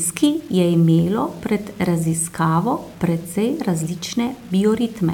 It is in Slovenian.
ženski je imelo pred raziskavo precej različne bioritme.